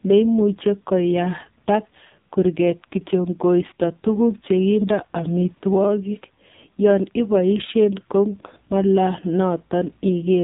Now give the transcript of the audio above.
neimuche koyatak kurget kityok koisto tuguk chekindo amitwogik, yon iboishen kangolanoton iker